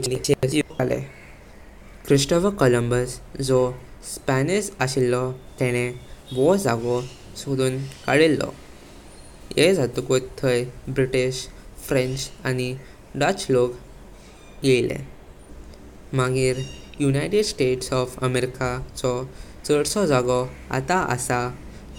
British येवचा पैली थाई चिरोकी, इरकिस, सिओक्स आनी नवाजों लोक रावतले। क्रिस्तोफर कोलंबस जो स्पॅनिश अशिलो तेने वोह जाऽगो सोडून कडिलों। येह जातातून थाई ब्रिटिश, फ्रेंच आनी डच लोक आएले। मागिर युनायटेड स्टेट्स ओफ अमेरिका चो छडसो जागो अट्टा आसा